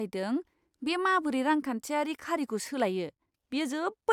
खाथायदों, बे माबोरै रांखान्थियारि खारिखौ सोलायो, बेयो जोबोद